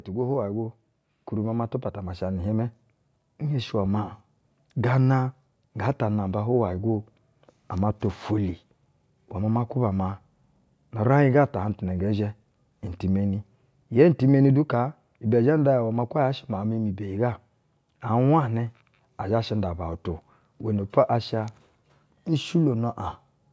gonu hwuwayɛ go, ukwuribi maa ma tupa ta ma shanɛ i hieƞmɛ. Nhenshi iwɛ maa gana nga ta namba hwuwayɛ go ama twa-ifelu iwɛ maa ma kwuba maa, nu-uraiƞga tahaƞnu tu na ngɛ zhɛ iƞtimeni. Yee ntimeni du kaa ibɛ zhɛ nda ya maa kwo yaa shɛ miauƞ mi, mi beyiga aa wanɛ a zha shɛ nda ubauta o. iwɛnɛ po asha nshilono, aƞuloshilo,